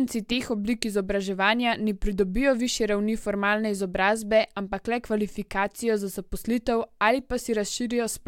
teh oblik izobraževanja ne pridobijo višje ravni formalne izobrazbe, ampak le kvalifikacijo za zaposlitev ali pa si razširijo